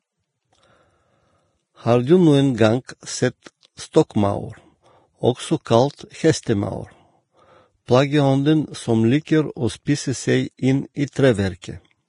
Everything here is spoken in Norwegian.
Har du noen gang sett stokkmaur, også kalt hestemaur, plageånden som liker å spise seg inn i treverket?